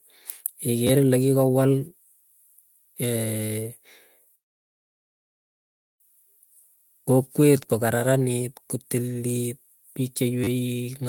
ikere ile kikowal kokwet kokararanit, kotililit. Pik cheiywei